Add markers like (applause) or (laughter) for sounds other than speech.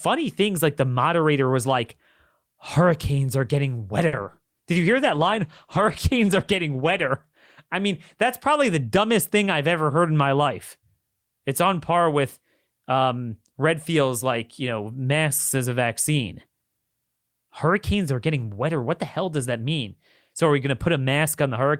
funny things like the moderator was like, hurricanes are getting wetter. Did you hear that line? (laughs) Hurricanes are getting wetter. I mean, that's probably the dumbest thing I've ever heard in my life. It's on par with um, Redfield's, like, you know, masks as a vaccine. Hurricanes are getting wetter. What the hell does that mean? So, are we going to put a mask on the